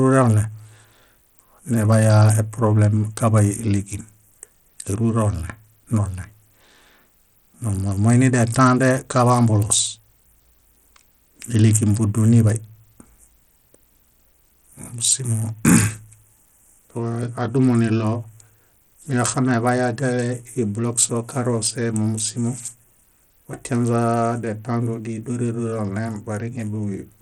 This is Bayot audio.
oɭẽ, neḃaya eproblem ilegim, nérure oɭẽ, noɭẽ. Nonomoinidetãde kaḃãbuloos, ilegim búdun niḃay. Mómusimo problem adumoniɭo miwaxameḃaya dele iblok sokarose mómusimo watianźa detã dódi dóreruoɭẽ bariŋe bíḃo